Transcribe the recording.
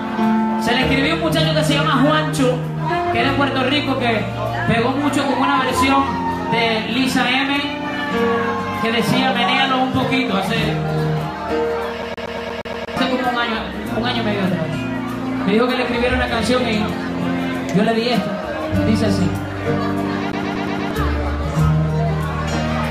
Se le escribió un muchacho que se llama Juancho que era de Puerto Rico, que pegó mucho con una versión de Lisa M, que decía menéalo un poquito, hace, hace como un año, un año y medio atrás. Me dijo que le escribiera una canción y yo le di esto, dice así.